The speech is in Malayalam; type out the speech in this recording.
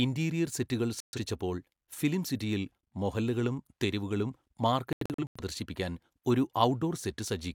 ഇന്റീരിയർ സെറ്റുകൾ സൃഷ്ടിച്ചപ്പോൾ ഫിലിം സിറ്റിയിൽ മൊഹല്ലകളും തെരുവുകളും മാർക്കറ്റുകളും പ്രദർശിപ്പിക്കാൻ ഒരു ഔട്ട്ഡോർ സെറ്റ് സജ്ജീകരിച്ചു.